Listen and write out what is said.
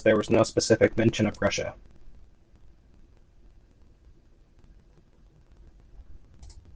there was no specific mention of Russia.